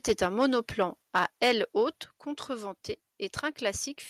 C'était un monoplan à aile haute contreventée et train classique